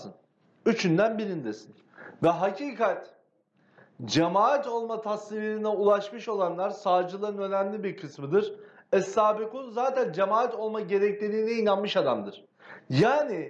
Üçünden birindesin. Ve hakikat cemaat olma tasvirine ulaşmış olanlar sağcıların önemli bir kısmıdır. Es-sabikun zaten cemaat olma gerekliliğine inanmış adamdır. Yani